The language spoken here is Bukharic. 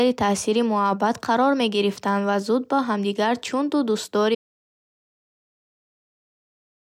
зери таъсири муҳаббат қарор мегирифтанд ва зуд ба ҳамдигар чун ду дӯстдории